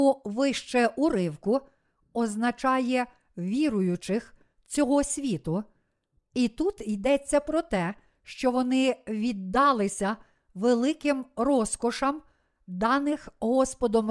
вище уривку означає віруючих цього світу, і тут йдеться про те, що вони віддалися великим розкошам даних Господом